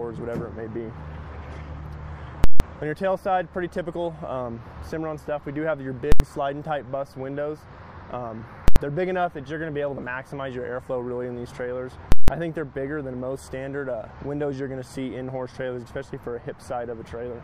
quarters, whatever it may be. On your tail side, pretty typical um, Cimarron stuff. We do have your big sliding type bus windows. Um, they're big enough that you're gonna be able to maximize your airflow really in these trailers. I think they're bigger than most standard uh, windows you're gonna see in horse trailers, especially for a hip side of a trailer.